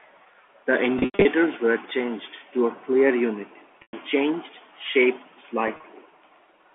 The indicators were changed to a clear unit, and changed shape slightly.